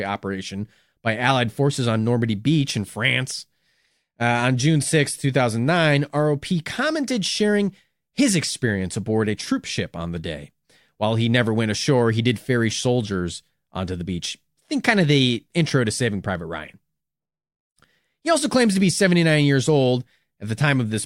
operation by Allied forces on Normandy Beach in France, uh, on June 6, 2009, ROP commented sharing his experience aboard a troop ship on the day. While he never went ashore, he did ferry soldiers onto the beach. Think kind of the intro to Saving Private Ryan. He also claims to be 79 years old at the time of this